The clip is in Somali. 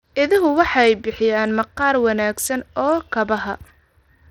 Idaha waxay bixiyaan maqaar wanaagsan oo kabaha.